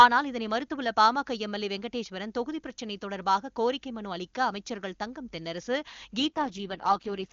ஆனால் இதனை மறுத்துள்ள பாமக எம்எல்ஏ வெங்கடேஸ்வரன் தொகுதி பிரச்சினை தொடர்பாக கோரிக்கை மனு அளிக்க அமைச்சர்கள் தங்கம் தென்னரசு கீதா ஜீவன் ஆகியோரை